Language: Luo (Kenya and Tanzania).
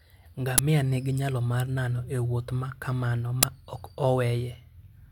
Ngamia nigi nyalo mar nano e wuoth ma kamano ma ok oweye.